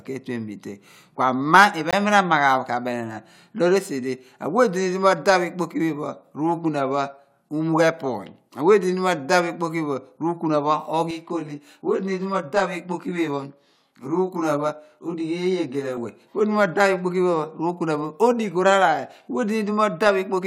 ke tue emiteh kuama iphen pho mi rama ghaabo ko beni yina loor esi di awe odini di mo daaph ikpoki phi phen pho ku r'ukuna pho umuugh duugh epuuny awe odini di odaaph ikpoki phi phen pho r'uukunapho ughi ikoli awe di mo daph ikpoki phi phen pho r'uukuna pho odighi iyeghele awe, awe di mo daaph ikpoki phi phen pho r'uukuna pho mo di ku ralaay awe di mo daph ikpoki